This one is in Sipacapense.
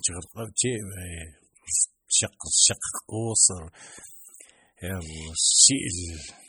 chu jun rq'ab'chee e xaq rxaq q'oos rxi'l